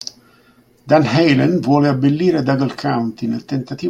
Dan Halen vuole abbellire Dougal County nel tentativo